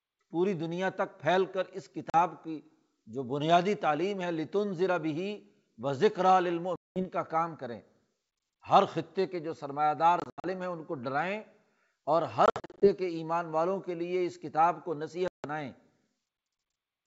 پوری دنیا تک پھیل کر اس کتاب کی جو بنیادی تعلیم ہے لتن ذرا بھی و ذکر علم و کا کام کریں ہر خطے کے جو سرمایہ دار ظالم ہیں ان کو ڈرائیں اور ہر خطے کے ایمان والوں کے لیے اس کتاب کو نصیحت بنائیں